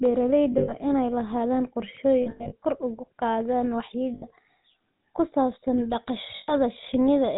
Beeralayda waa in ay lahaadaan qorshooyin ay kor ugu qaadaan wacyiga ku saabsan dhaqashada shinnida